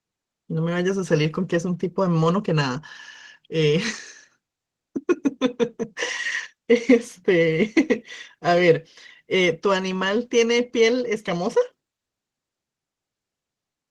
me vayas a salir con que es un tipo de mono que nada. Eh, este, a ver, eh, ¿tu animal tiene piel escamosa?